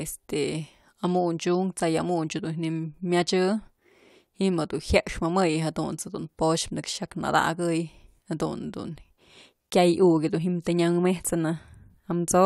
este amunchunk t'say amunchë ji'im myachë ji'i jedun jexmëmëy jadunt's jedun po'oxpë nëkx jayk nëdakëy jadun jedun kyay ukyë tën nyëmëjsënë amsojën.